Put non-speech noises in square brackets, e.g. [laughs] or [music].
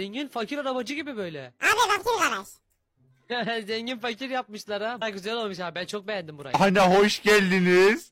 Zengin fakir arabacı gibi böyle. [laughs] Abi fakir garaj. Zengin fakir yapmışlar ha. güzel olmuş ha Ben çok beğendim burayı. Ana hoş geldiniz.